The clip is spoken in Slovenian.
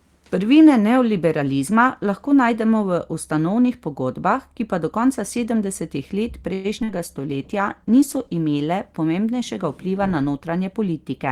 Prvine neoliberalizma lahko najdemo v ustanovnih pogodbah, ki pa do konca sedemdesetih let prejšnjega stoletja niso imele pomembnejšega vpliva na notranje politike.